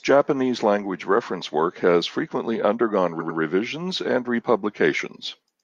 Japanese language reference work has frequently undergone revisions and republications.